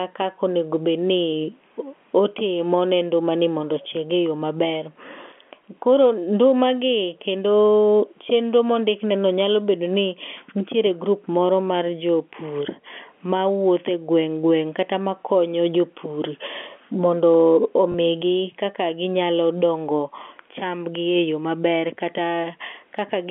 kaka onegobedni otimo ne ndumani mondo ochieg e yoo maber. Koro ndumagi kendo chenro mondikneno nyalobedono nitiere group moro mar jopur mawuotho e gweng' gweng' kata makonyo jopur mondo omigi kaka ginyalodongo chambgi e yoo maber kata kaka